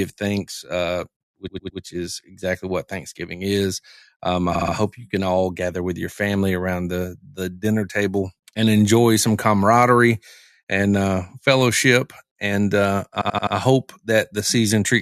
thanks, uh, which is exactly what Thanksgiving is. Um, I hope you can all gather with your family around the the dinner table and enjoy some camaraderie and uh, fellowship. And uh, I hope that the season treats